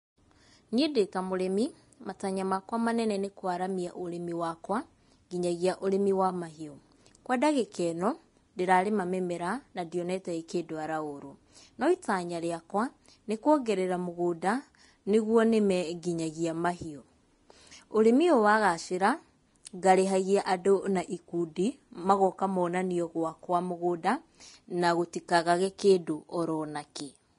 Niĩ ndĩ ta mũrĩmi, matanya makwa manene nĩ kwaramia ũrĩmi wakwa nginya ũrĩmi wa mahiũ. Kwa ndagĩka ĩno, ndĩrarĩma mĩmera na ndionete ĩkĩndwara ũũru. No itanya rĩakwa nĩ kwongerera mũgũnda, nĩgwo nĩme nginya mahiũ. Ũrĩmi ũyũ wagacĩra, ngarĩhagia andũ na ikundi magoka monanio gwakwa mũgũnda na gũtikagage kindũ oro na kĩ.